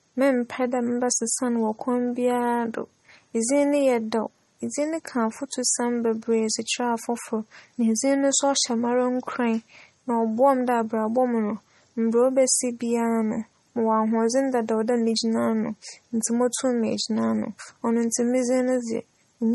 Memmpɛ dɛ mebɛsesa no wͻ kwan biara do. Edzin no yɛ dɛw, edzin no ka afotusɛm beberee dze kyerɛ afofor. Edzin no so hyɛ mara nkuran na ͻboa me dɛ abrabͻ mu no, mbrɛ obesi biara no, mowͻ ahoͻdzen dadaw dɛ megyina ano, ntsi mobotum megyina ano. ͻno ntsi me dzin ne dze, nnyɛ